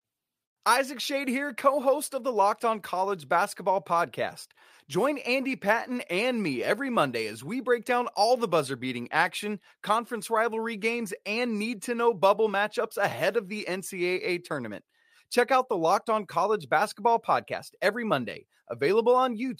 Isaac Schade here, co host of the Locked On College Basketball Podcast. Join Andy Patton and me every Monday as we break down all the buzzer beating action, conference rivalry games, and need to know bubble matchups ahead of the NCAA tournament. Check out the Locked On College Basketball Podcast every Monday, available on YouTube